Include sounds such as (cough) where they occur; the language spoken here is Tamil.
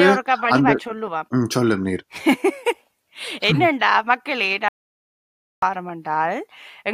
எங்களுக்கு சொல்லுவா சொல்லும் நீர் (laughs) என்னண்டா மக்களே வாரம் என்றால்